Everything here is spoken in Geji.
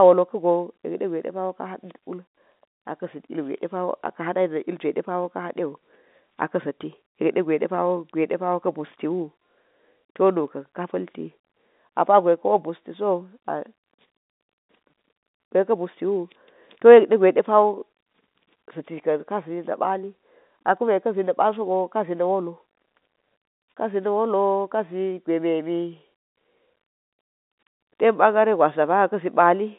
wolo ka̱go yekɗe gwai ɗepa̱wo ka̱ ha̱ wul, aka̱ za̱t ila̱wai ɗepa ka̱ hadeu aka̱ za̱ti yekɗe gwaidepawo gwa̱iɗepa̱wo ka bustiwu to nukka̱n ka̱ pa̱lti apa̱ gwai ka̱'o bustiso a gwa̱ika̱ bustiwu to yekɗe gwai ɗepa̱wo za̱tika̱n ka̱ zi na̱ pa̱lli a kunne ka̱ zi napa̱ll sogo ka̱zi na̱wolo ka̱zi na wolo ka̱zi gwaime mi ten pa̱n ga̱ri gwas daba̱n aka̱zi palli.